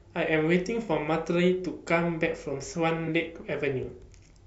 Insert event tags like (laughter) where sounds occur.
I Am waiting For (unintelligible) to Come Back from Swan Lake Avenue